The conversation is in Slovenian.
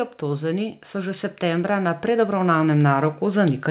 obtoženi so že septembra na predobravnavnem naroku zanikali